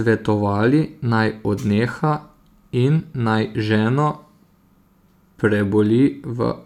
svetovali, naj odneha in naj ženo preboli v